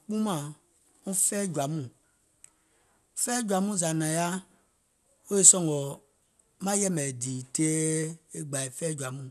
kpuumȧŋ wɔŋ fɛɛ̀ jɔ̀ȧ mɔɔ̀ŋ, wɔŋ fɛɛ̀ jɔ̀ȧ mɔɔ̀ŋ zȧ nȧŋ yaȧ, wèè maŋ yɛ̀mɛ̀e dìì tɛ̀ɛɛ e gbȧì fɛɛ̀ jɔ̀ȧ mɔɔ̀ŋ,